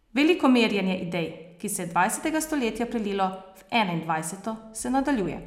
Veliko merjenje idej, ki se je dvajsetega stoletja prelilo v enaindvajseto, se nadaljuje.